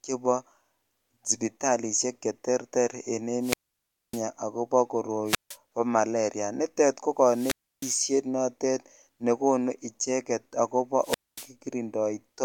chebo sipitalishek cheterter en akobo koroi bo malaria, nitet ko nekonu icheket akobo olekikirindoito